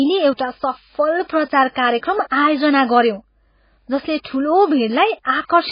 एउटा सफल प्रचार कार्यक्रम आयोजना गर्यौँ जसले ठुलो भिडलाई आकर्षित